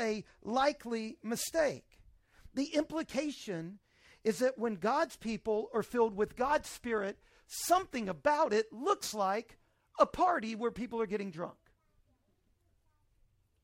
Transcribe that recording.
a likely mistake. The implication is that when God's people are filled with God's Spirit, something about it looks like a party where people are getting drunk.